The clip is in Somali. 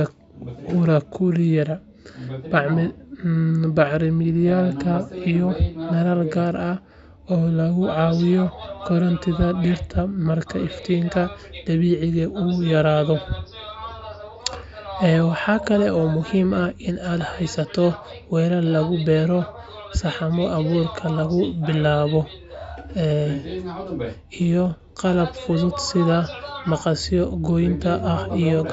hurakulida, bacriminaada iyo dalal gar ah lagu cawiyo korontiida dirta marka ifinka dabiciga u yaradho, iyo qalab fuduud sitha maqasyo goynta iyo agafyo.